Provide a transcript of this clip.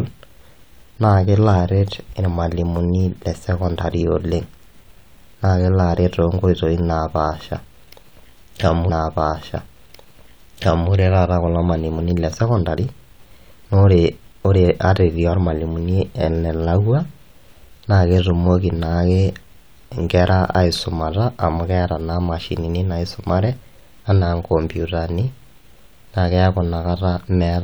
naakeloaret ilmalimuni lesekondari oleng'. Naakeloaret toonkoitoi napaasha amu ore taata kulo malimuni lesokondari ore ore ata etii ilmalimuni enelakwa naaketumoki naake inkera aisumata amu keata naa mashinini naisumare, anaa nkompyutani naa keaku nakata meetai